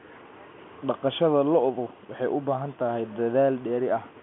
Dhaqashada lo'du waxay u baahan tahay dadaal dheeri ah.